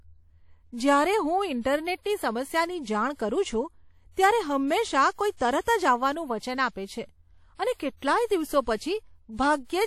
જ્યારે હું ઈન્ટરનેટની સમસ્યાની જાણ કરું છું ત્યારે હંમેશા કોઈક તરત જ આવવાનું વચન આપે છે અને કેટલાય દિવસો પછી ભાગ્યે